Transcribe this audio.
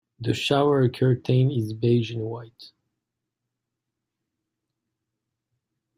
The shower curtain is beige and white.